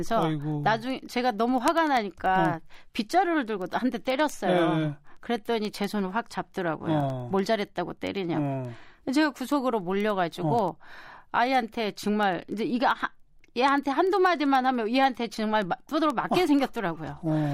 아이고. 나중에 제가 너무 화가 나니까 어. 빗자루를 들고 한 대 때렸어요. 네, 네. 그랬더니 제 손을 확 잡더라고요. 어. 뭘 잘했다고 때리냐고. 어. 제가 구석으로 몰려가지고 어. 아이한테 정말 이제 이거 하, 얘한테 한두 마디만 하면 얘한테 정말 두드러 맞게 어. 생겼더라고요.